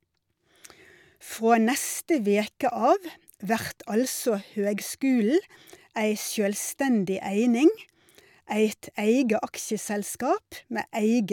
Frå neste veke av vert altså høgskulen ei sjølvstendig eining, eit eige aksjeselskap med eige